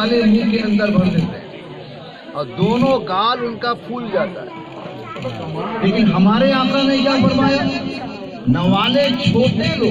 منہ کے اندر بھر دیتے ہیں اور دونوں کال ان کا پھول جاتا ہے لیکن ہمارے آقا نے کیا فرمایا نوالے چھوٹے